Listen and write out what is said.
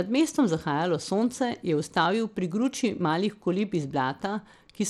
nad mestom zahajalo sonce, je ustavil pri gruči malih kolib iz blata, ki